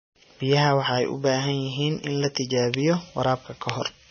Biyaha waxay u baahan yihiin in la tijaabiyo waraabka ka hor.